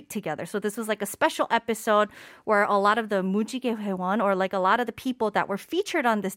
together. So this was like a special episode where a lot of the Mujige Hwan or like a lot of the people that were featured on this